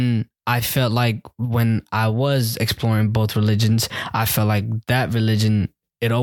And I felt like when I was exploring both religions, I felt like that religion, it